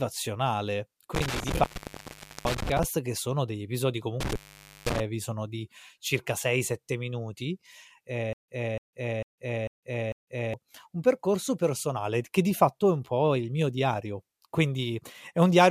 motivazionale. podcast, che sono degli episodi comunque brevi, sono di circa 6-7 minuti, eh, un percorso personale che di fatto è un po' il mio diario. Quindi è un diario